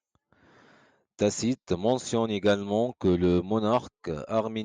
Tacite mentionne également que le monarque arménien